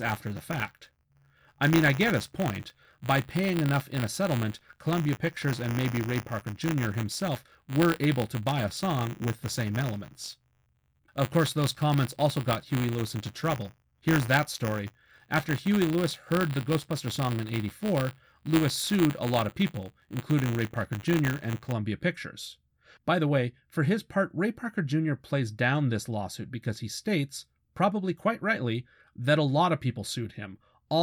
after the fact. I mean, I get his point. By paying enough in a settlement, Columbia Pictures and maybe Ray Parker Jr. himself were able to buy a song with the same elements. Of course, those comments also got Huey Lewis into trouble. Here's that story. After Huey Lewis heard the Ghostbuster song in 84, Lewis sued a lot of people, including Ray Parker Jr. and Columbia Pictures. By the way, for his part, Ray Parker Jr. plays down this lawsuit because he states, probably quite rightly, that a lot of people sued him, all